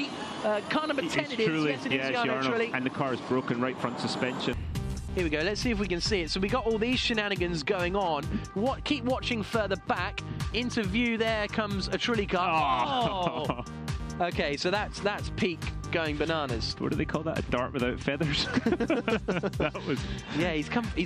Uh, car number 10 it is. Yes, it yeah, is Jarno. Trulli. And the car is broken right front suspension. Here we go, let's see if we can see it. So we got all these shenanigans going on. What? Keep watching further back. Into view there comes a Trulli car. Oh. oh. okay, so that's that's Pic going bananas. What do they call that? A dart without feathers? that was. Yeah, he's come. He's